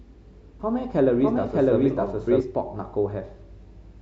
how many calories does a serving of braise Pork Knuckle have